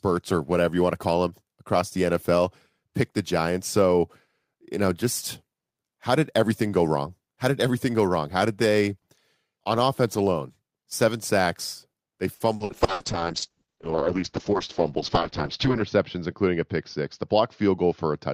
experts or whatever you want to call them across the NFL picked the Giants. So you know, just how did everything go wrong? How did everything go wrong? How did they on offense alone? Seven sacks. They fumble it five times, or at least the forced fumbles five times, two interceptions, including a pick six, the blocked field goal for a